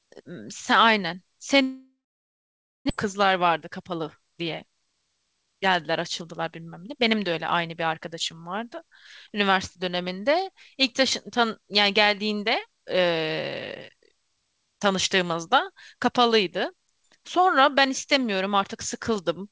Hmm, Sen aynen. Senin kızlar vardı kapalı diye. Geldiler, açıldılar bilmem ne. Benim de öyle aynı bir arkadaşım vardı. Üniversite döneminde ilk taşı- tan yani geldiğinde eee, tanıştığımızda kapalıydı. Sonra ben istemiyorum artık sıkıldım.